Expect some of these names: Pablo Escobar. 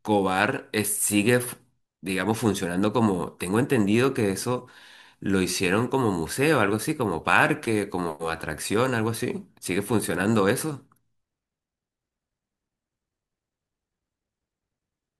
Escobar es- sigue, fu- digamos, funcionando como, tengo entendido que eso lo hicieron como museo, algo así, como parque, como atracción, algo así. ¿Sigue funcionando eso?